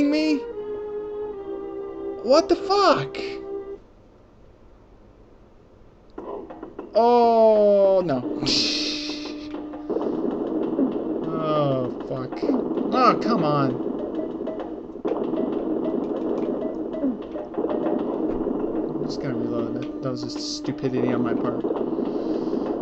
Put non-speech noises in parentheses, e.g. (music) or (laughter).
me? What the fuck? Oh, no. (laughs) oh, fuck. Oh, come on. I'm just gonna reload. that was just stupidity on my part.